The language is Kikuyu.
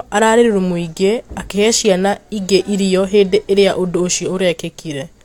ararĩ rũmũ ĩngĩ, akĩhe ciana ĩngĩ irio hĩndĩ ĩrĩa ũndũ ũcio ũrekĩkire